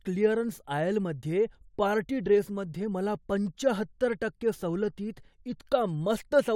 clearance आयलमध्ये पार्टी ड्रेसमध्ये मला पंच्याहत्तर टक्के सवलतीत इतका मस्त